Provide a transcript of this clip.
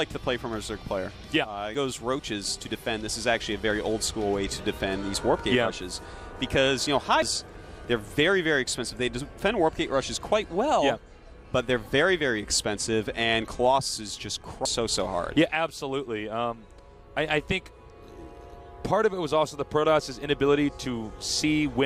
like the play from our Zerg player. Yeah. Uh, he goes roaches to defend. This is actually a very old school way to defend these warp gate yeah. rushes. Because, you know, Hydras, they're very, very expensive. They defend Warp Gate rushes quite well. Yeah but they're very, very expensive, and Colossus just crush so, so hard. Yeah, absolutely. Um, I, I, think part of it was also the Protoss's inability to see when